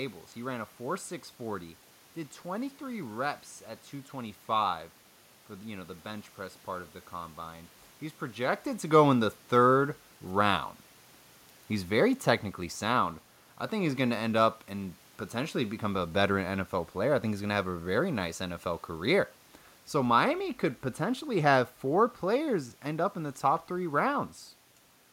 Gables. He ran a four six forty did 23 reps at 225 for you know the bench press part of the combine. He's projected to go in the third round. He's very technically sound. I think he's going to end up and potentially become a veteran NFL player. I think he's going to have a very nice NFL career. So Miami could potentially have four players end up in the top three rounds.